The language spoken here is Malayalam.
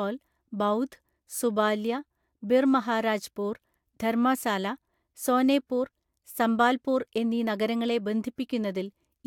ബൗധ്, സുബാല്യ, ബിർമഹാരാജ്പൂർ, ധർമാസാല, സോനെപൂർ, സംബാൽപൂർ എന്നീ നഗരങ്ങളെ ബന്ധിപ്പിക്കുന്നതിൽ